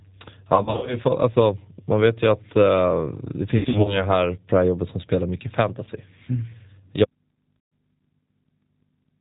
Ja, man har ju fått, alltså, man vet ju att uh, det finns ju många här på det här jobbet som spelar mycket fantasy. Mm. Jag absolut